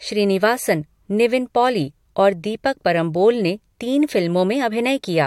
श्रीनिवासन, निविन पॉली और दीपक परम्बोल ने तीन फिल्मों में अभिनय किया।